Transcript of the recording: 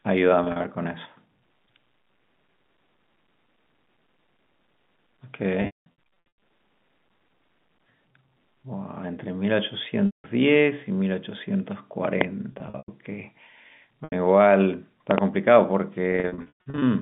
Ayúdame a ver con eso. Ok. Wow, entre 1810 y mil ochocientos cuarenta, Ok. Bueno, igual está complicado porque hmm,